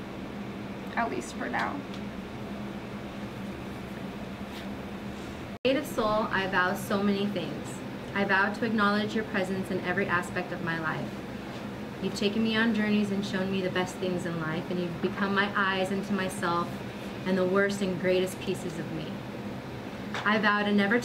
at least for now. Native soul, I vow so many things. I vow to acknowledge your presence in every aspect of my life. You've taken me on journeys and shown me the best things in life, and you've become my eyes into myself and the worst and greatest pieces of me. I vow to never